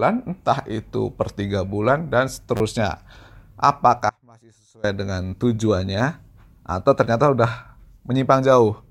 entah itu per tiga bulan, dan seterusnya. Apakah sesuai dengan tujuannya, atau ternyata sudah menyimpang jauh?